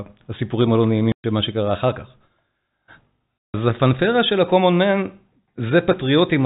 הסיפורים הלא נעימים של מה שקרה אחר כך. אז הפנפרה של ה-common man זה פטריוטי